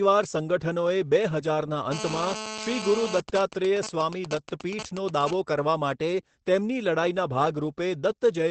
પરિવાર સંગઠનોએ બે હજારના અંતમાં 'શ્રી ગુરુ દત્તાત્રેય સ્વામી દત્તપીઠ'નો દાવો કરવા માટે તેમની લડાઈના ભાગરૂપે 'દત્ત